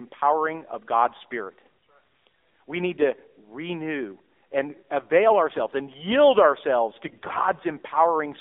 empowering of God's Spirit. We need to renew and avail ourselves and yield ourselves to God's empowering